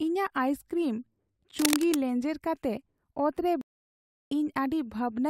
ᱤᱧᱟᱹᱜ ᱟᱭᱤᱥᱠᱨᱤᱢ ᱪᱩᱸᱜᱤ ᱞᱮᱡᱮᱨ ᱠᱟᱛᱮ ᱚᱛᱨᱮ ᱤᱧ ᱟᱹᱰᱤ ᱵᱷᱟᱵᱽᱱᱟᱧ